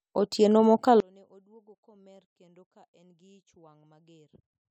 Otieno mokalo ne odwogo komer kendo ka en gi ich wang` mager.